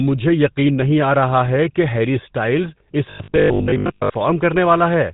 مجھے یقین نہیں آ رہا ہے کہ ہیری اسٹائلز اس ہفتے ممبئی میں پرفارم کرنے والا ہے۔